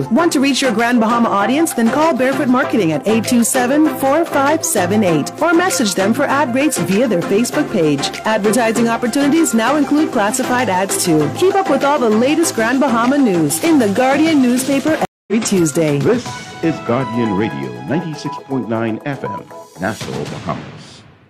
Want to reach your Grand Bahama audience? Then call Barefoot Marketing at 827 4578 or message them for ad rates via their Facebook page. Advertising opportunities now include classified ads too. Keep up with all the latest Grand Bahama news in the Guardian newspaper every Tuesday. This is Guardian Radio 96.9 FM, Nassau, Bahamas.